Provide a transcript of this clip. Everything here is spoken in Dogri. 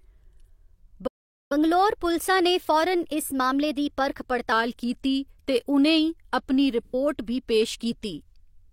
बैंगलोर पुलसा ने फौरन इस मामले दी परख पड़ताल कीती ते उ'नें अपनी रिपोर्ट बी पेश कीती।